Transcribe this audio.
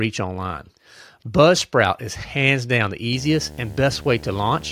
reach online. Buzzsprout is hands down the easiest and best way to launch,